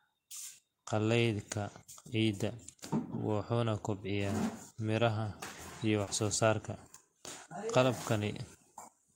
qallaylka ciidda, wuxuuna kobciyaa miraha iyo wax-soo-saarka. Qalabkani